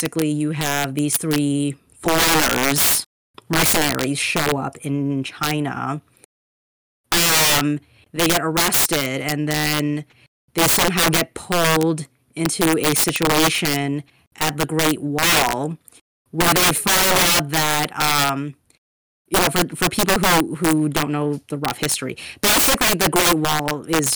basically you have these three foreigners, mercenaries show up in China. Um, they get arrested and then they somehow get pulled into a situation at the Great Wall where they find out that um, you know for for people who who don't know the rough history basically the Great Wall is